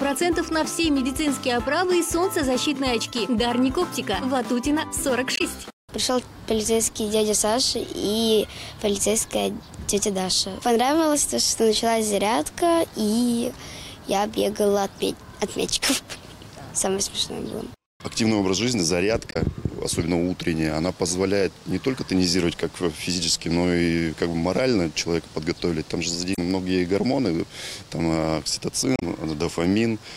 на все медицинские оправы и солнцезащитные очки. «Дарник Оптика». Ватутина, 46. Пришел полицейский дядя Саша и полицейская тетя Даша. Понравилось то, что началась зарядка, и я бегала от петь отметчиков. Самое смешное было. Активный образ жизни, зарядка, особенно утренняя, она позволяет не только тонизировать как физически, но и как бы морально человека подготовить. Там же задействованы многие гормоны, там э, окситоцин, дофамин.